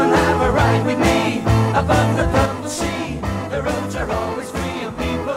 and have a ride with me above the purple sea. The roads are always free and people